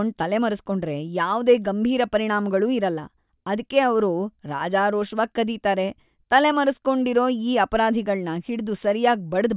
ತಲೆಮರೆಸ್ಕೊಂಡ್ರೆ ಯಾವ್ದೇ ಗಂಭೀರ ಪರಿಣಾಮ್ಗಳೂ ಇರಲ್ಲ, ಅದ್ಕೇ ಅವ್ರು ರಾಜಾರೋಷ್ವಾಗ್‌ ಕದೀತಾರೆ. ತಲೆಮರೆಸ್ಕೊಂಡಿರೋ ಈ ಅಪರಾಧಿಗಳ್ನ ಹಿಡ್ದು ಸರ್ಯಾಗ್‌